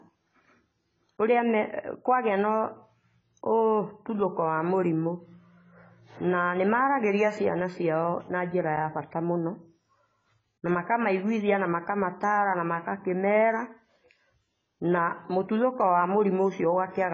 kwagĩa na ũtuthũko wa mũrimũ. Na nĩ maragĩrĩa ciana ciao na njĩra ya bata mũno na makamaiguithia na makamatara na magakĩmera na mũtuthũko wa mũrimũ ũcio ũgakĩaga